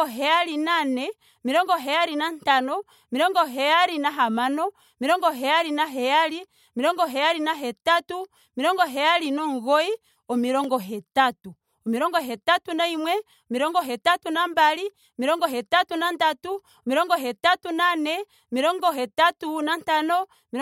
heyali na ne. omilongo heyali na ntano. omilongo heyali na hamano. omilongo heyali na heyali. omilongo heyali na hetatu. omilongo heyali nomugoyi. omilongo hetatu. omilongo hetatu nayimwe. omilongo hetatu nambali. omilongo hetatu na ndatu. omilongo hetatu nane. omilongo hetatu na ntano.